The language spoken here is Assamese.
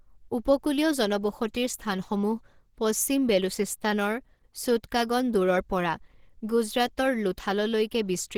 উপকূলীয় জনবসতিৰ স্থানসমূহ পশ্চিম বেলুচিস্তানৰ ছুটকাগন দোৰৰ পৰা গুজৰাটৰ লোথাললৈকে বিস্তৃত